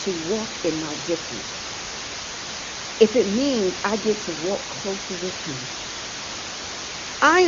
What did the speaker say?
to walk in my different if it means I get to walk closer with Him. I